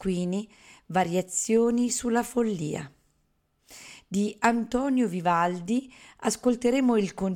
Pasquini Variazioni sulla follia. Di Antonio Vivaldi ascolteremo il